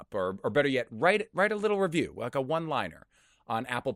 or or better yet, write write a little review, like a one liner, on Apple